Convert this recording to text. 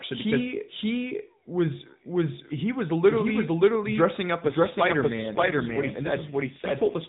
actually because he was he was literally dressing up as Spider-Man and this is what he said. He told the